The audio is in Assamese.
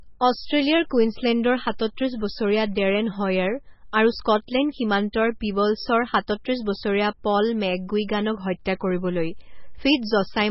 অষ্ট্ৰেলিয়াৰ কুইন্সলেণ্ডৰ সাতত্ৰিছ বছৰীয়া ডেৰেন হ'য়াৰ আৰু স্কটলেণ্ড সীমান্তৰ পিবলছৰ সাতত্ৰিছ বছৰীয়া পল মেকগুইগানক হত্যা কৰিবলৈ ফিটজচাইমন্সে